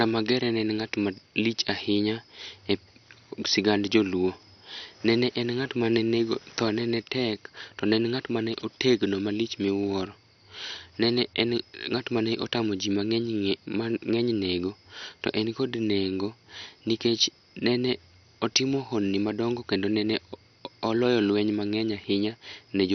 Magere ne en ng'at malich ahinya e sigand joluo. Ne en ng'at mane nego, thone ne tek to ne en ng'at ma otegno malich miwuoro. Ne en ng'at mane otamo jii mangeny nego to en kod nengo nikech ne otimo hon ni madongo kendo nene oloyo lweny mangeny ahinya ne